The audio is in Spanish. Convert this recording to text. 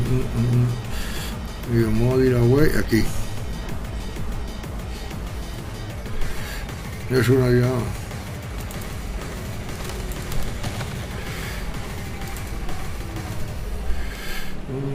mm, mm, mm. away aquí es una ya